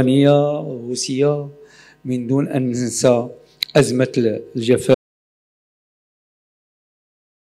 الاوكرانيه الروسيه من دون ان ننسى ازمه الجفاف